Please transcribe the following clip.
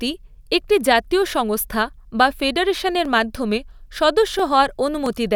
একটি জাতীয় সংস্থা বা ফেডারেশনের মাধ্যমে সদস্য হওয়ার অনুমতি